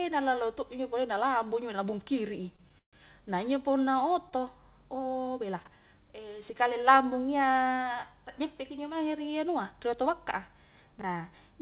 nalallo to injo pole nalambung injo lambung kiri i, nah injo punna oto, oh belah sikali lambung iya tajjeppekki njo mange ri anua ri oto bakka a, nah